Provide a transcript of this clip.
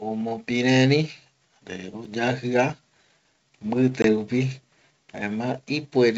omopireri, oyajia mbite rupi jaema ipuere